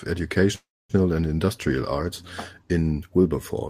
Educational and Industrial Arts in Wilberforce.